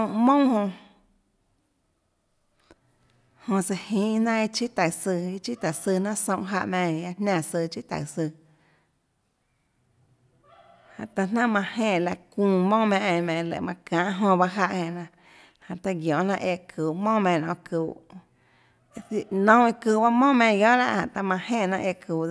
jnanà iã chíà taùå søã iã chíà taùå søã jnánhà soúnhã jáhã meinhâ eínã guiaâ jniánã søã chíà taùå søã jñhå taã jnanà manã jenè láhã çuunã mounà meinhâ eínã menê léhå manã çánhâ jonã pahâ jáhã jenè jnanà jánhå taã guionê jnanà eã çuhå mounà meinhâ nonê çuhå nounhå eã çuhå pahâ mounà meinhâ eínã guiohà lahâ jánhå taã manã jenè jnanà eã çuhå